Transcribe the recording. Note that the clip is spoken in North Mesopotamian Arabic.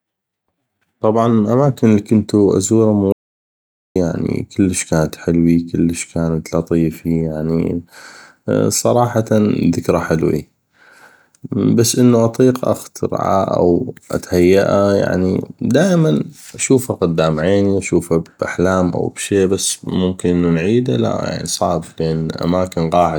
طبعا الاماكن اللي كنتو ازوره من يعني كلش كانت حلوي كلش كانت لطيفي يعني صراحه كلش ذكرى حلوي بس انو اطيق أو اتهيئه يعني دائما اشوفه قدام عيني أو اشوفه باحلام او بشي بس ممكن انو نعيده لا صعب يعني اماكن غاحت